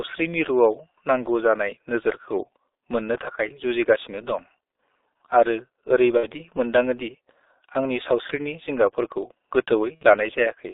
सावस्रि मिरुआव नांगौ जानाय नोजोरखौ मोननो थाखाय जुजिगासिनो दं, आरो ओरैबायदि मोनदाङो दि आंनि सावस्रिनि जिंगाफोरखौ गोथौवै लानाय जायाखै।